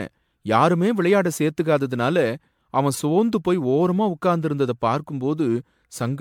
யாருமே விளையாட சேர்த்துக்காததுனால அவன் சோர்ந்து போய் ஓரமா உக்காந்திருந்ததை பார்க்கும்போது